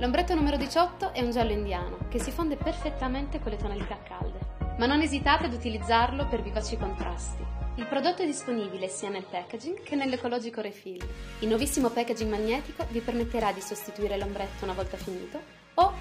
L'ombretto numero 18 è un giallo indiano che si fonde perfettamente con le tonalità calde, ma non esitate ad utilizzarlo per vivaci contrasti. Il prodotto è disponibile sia nel packaging che nell'ecologico refill. Il nuovissimo packaging magnetico vi permetterà di sostituire l'ombretto una volta finito o